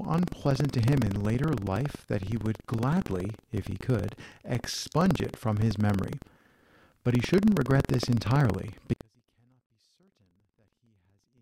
unpleasant to him in later life that he would gladly, if he could, expunge it from his memory. But he shouldn't regret this entirely, because he cannot be certain that he has